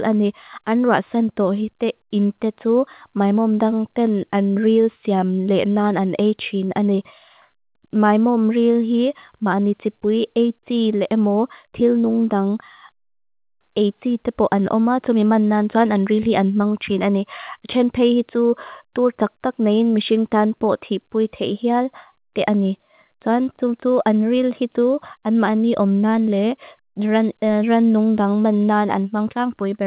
ani. An rat san to hi te in te tuu. Mae mom dang ten an ril siam le nan an ejin ani. Mae mom ril hi ma ani tipui eji le emo. Til nung dang eji te po. An oma tumi man nan. Tuan an ril hi an mang chin ani. Chen pe hi tuu tur tak tak nei. Mi sing tan po tipui te hi al. Te ani. Tuan tum tuu an ril hi tuu. An ma ni om nan le. Ran nun dang man nan. An mang tan pui per